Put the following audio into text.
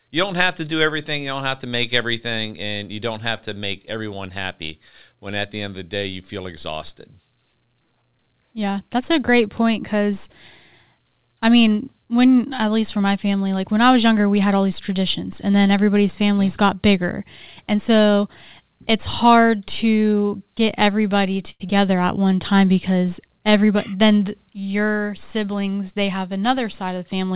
You don't have to do everything, you don't have to make everything, and you don't have to make everyone happy when at the end of the day you feel exhausted. Yeah, that's a great point because I mean, when at least for my family, like when I was younger, we had all these traditions, and then everybody's families got bigger. And so it's hard to get everybody together at one time because everybody then th- your siblings they have another side of the family